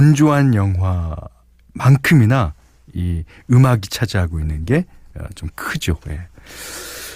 건조한 영화만큼이나 이 음악이 차지하고 있는 게좀 어, 크죠. 예.